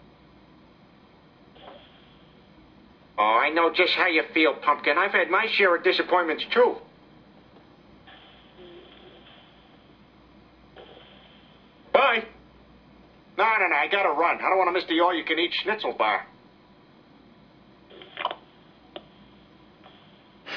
Oh, I know just how you feel, Pumpkin. I've had my share of disappointments, too. Bye. No, no, no, I gotta run. I don't want to miss the all-you-can-eat schnitzel bar.